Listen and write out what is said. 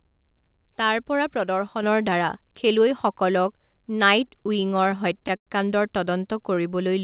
তাৰ পৰা প্ৰদৰ্শনৰ দ্বাৰা খেলুৱৈসকলক নাইটউইঙৰ হত্যাকাণ্ডৰ তদন্ত কৰিবলৈ